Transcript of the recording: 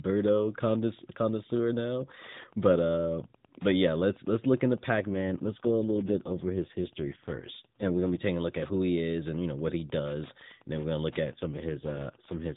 Birdo condes- connoisseur now, but uh, but yeah, let's let's look into Pac-Man. Let's go a little bit over his history first, and we're gonna be taking a look at who he is and you know what he does, and then we're gonna look at some of his uh some of his